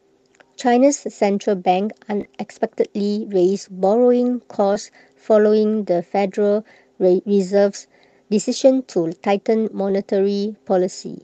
China's Central Bank unexpectedly raised borrowing costs following the federal Reserve's decision to tighten monetary policy